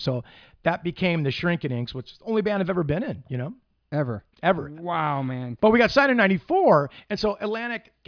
So that became the Shrinky Dinks, which is the only band I've ever been in, you know? Ever. Ever. Wow, man. But we got signed in 94. And so Atlantic